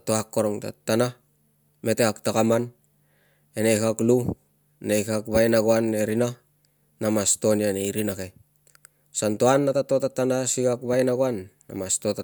to akorong tatana mete kag takaman e nei kag kag lu, e nei kag vainagoan e rina, na mas to nia nei rina ke. San to nata to tatana si kag vainagoan na mas to